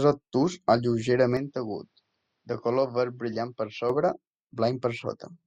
és obtús o lleugerament agut, de color verd brillant per sobre, blanc per sota.